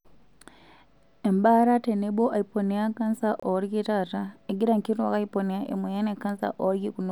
Embaata tenebo aiponea kansa oolki taata, egira nkituak aiponea emoyian e kansa oolki kuna